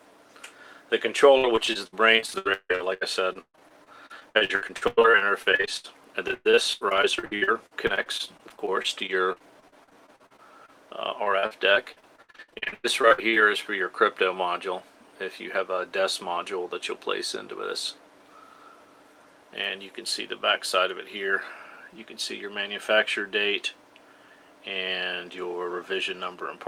The controller, which is the brains of the radio, like I said, has your controller interface. And then this riser here connects, of course, to your uh, RF deck. And this right here is for your crypto module, if you have a DES module that you'll place into this. And you can see the back side of it here. You can see your manufacture date and your revision number and